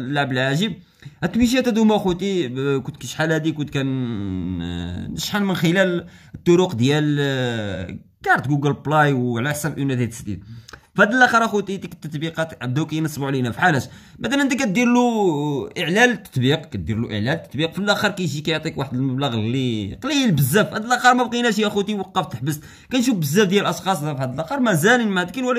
اللعب العجيب هاد هادو هما اخوتي آه، كنت شحال هادي كنت آه، نشحن من خلال الطرق ديال كارت جوجل بلاي وعلى حساب اون ديت فهاد الاخر اخوتي ديك التطبيقات بداو كينصبوا علينا فحالاش مثلا انت كدير له اعلان التطبيق كدير له اعلان التطبيق في الاخر كيجي كيعطيك واحد المبلغ اللي قليل بزاف هاد الاخر ما بقيناش يا اخوتي وقفت حبست كنشوف بزاف ديال الاشخاص في هاد الاخر مازالين معتكين